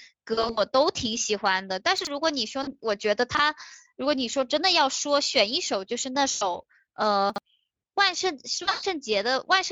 歌我都挺喜欢的。但是如果你说，我觉得他，如果你说真的要说选一首，就是那呃万圣是万圣节的万